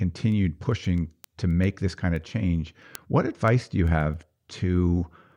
continued pushing to make this kind of change. What advice do you have to